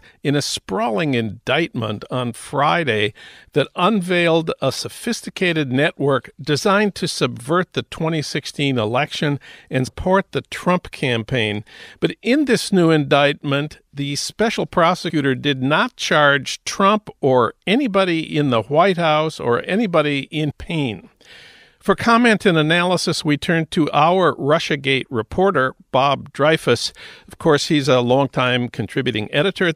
in a sprawling indictment on Friday that unveiled a sophisticated network designed to subvert the 2016 election and support the Trump campaign. But in this new indictment, the special prosecutor did not charge Trump or anybody in the White House or anybody in campaign. For comment and analysis, we turn to our Russiagate reporter, Bob Dreyfuss. Of course, he's a longtime contributing editor at